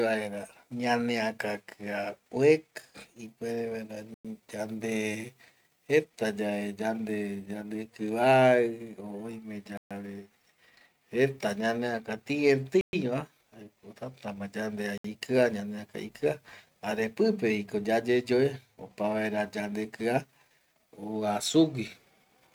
vaera ñaneaka kia oeki ipuere vaera yande jeta yae yande yandekivai o oime yave jeta ñaneaka tieteiva jaeko tätama yandea ikia ñaneaka ikia jare pipeviko yayeyoe opavaera yandekia oa sugui